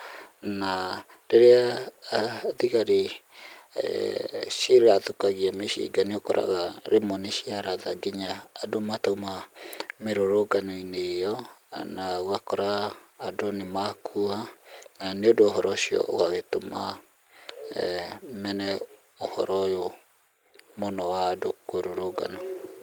na rĩrĩa thigari cirathũkagia mĩcinga nĩ ũkoraga rĩmwe nĩ ciaratha nginya andũ matauma mĩrũrũngano-inĩ ĩo na ũgakora andũ nĩ makua, na nĩ ũndũ ũhoro ũcio ũgagĩtũma mene ũhoro ũyũ mũno wa andũ kũrũrũngana.